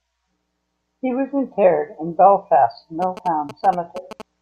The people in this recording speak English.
He was interred in Belfast's Milltown Cemetery.